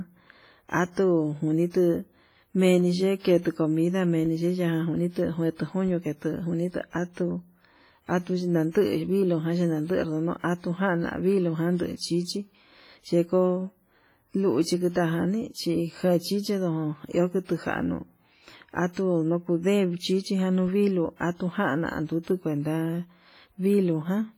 atuu kunitu meni yee kete comida yeya onituu ngue ndutu koño ngute konito nda'a atuu ninande viluján ndander nunu atujan avii viluu jan nduchichi cheko'o luchi yita janii chi njachichi ndo iho kutuu januu, atuu nukude nuchichijan oviluu atujan nanduu tukuenta viluu ján.